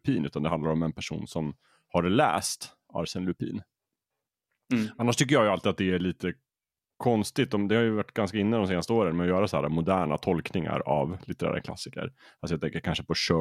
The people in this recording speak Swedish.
Lupin, utan det handlar om en person som har läst Arsen Lupin. Mm. Annars tycker jag ju alltid att det är lite konstigt, om, det har ju varit ganska inne de senaste åren med att göra så här moderna tolkningar av litterära klassiker. Alltså jag tänker kanske på